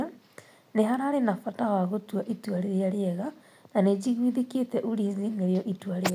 Nĩ hararĩ na bata wa gũtua itua rĩrĩa rĩega na nĩnjigwithĩkĩte Ulinzi nĩrĩo itua